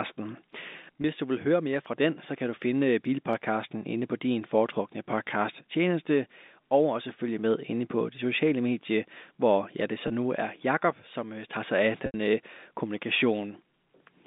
Hvis du vil høre mere fra den, så kan du finde øh, Bilpodcasten inde på din foretrukne podcast tjeneste, og også følge med inde på de sociale medier, hvor ja, det så nu er Jakob, som øh, tager sig af den øh, kommunikation.